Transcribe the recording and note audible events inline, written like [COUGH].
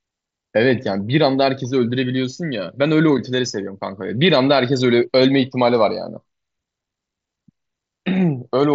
evet yani bir anda herkesi öldürebiliyorsun ya. Ben öyle ultileri seviyorum kanka. Bir anda herkes öyle ölme ihtimali var yani. [CLEARS THROAT] Öyle